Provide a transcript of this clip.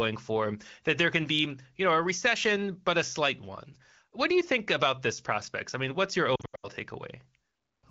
going for. That there can be you know a recession, but a slight one. What do you think about this prospects? I mean, what's your overall takeaway?